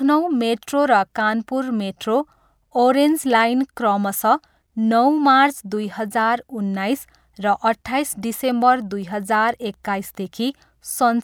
metro र Kanpur Metro, Orange Line क्रमशः नौ मार्च दुई हजार उन्नाइस र अट्ठाइस डिसेम्बर दुई हजार एक्काइसदेखि